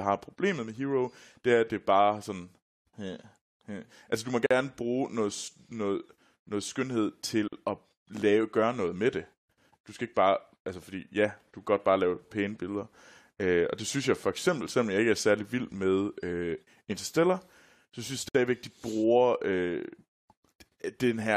har problemet med Hero, det er, at det er bare sådan... Yeah. Yeah. Altså, du må gerne bruge noget, noget, noget skønhed til at lave, gøre noget med det. Du skal ikke bare... Altså, fordi ja, du kan godt bare lave pæne billeder. Øh, og det synes jeg for eksempel, selvom jeg ikke er særlig vild med øh, Interstellar, så synes jeg stadigvæk, de bruger øh, den her,